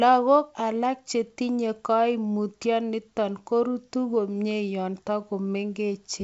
Logok alak chetinye koimutioniton korutu komie yon togomengechen.